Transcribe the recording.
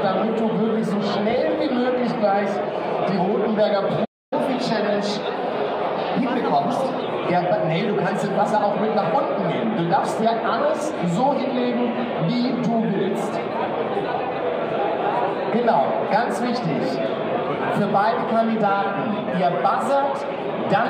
damit du wirklich so schnell wie möglich gleich die Rotenberger Profi-Challenge hinbekommst. Ja, nee, du kannst das Wasser auch mit nach unten nehmen. Du darfst dir alles so hinlegen, wie du willst. Genau, ganz wichtig für beide Kandidaten. Ihr buzzert, dann